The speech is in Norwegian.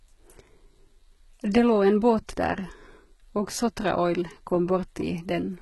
Det lå en båt der , og "Sotraoil" kom borti den.